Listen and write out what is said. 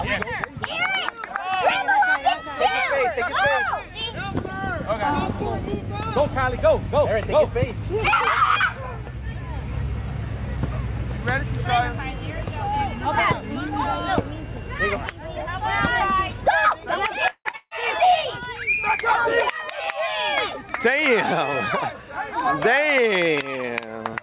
Derek! Dribble up and shoot! Take Okay. Go, Kylie, go, go, Aaron, take go. space. you ready, Kylie? Oh, back. No, me too. There you go. Go! Damn! Damn.